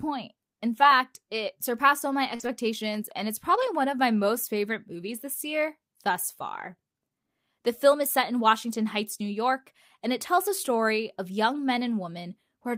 disappoint. In fact, it surpassed all my expectations, and it's probably one of my most favorite movies this year thus far. The film is set in Washington Heights, New York, and it tells the story of young men and women who are